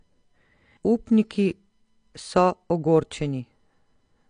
Upniki so ogorčeni.